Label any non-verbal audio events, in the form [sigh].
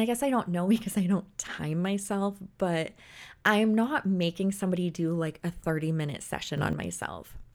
I guess I don't know [laughs] because I don't time myself, but I'm not making somebody do like a 30 minute session on myself.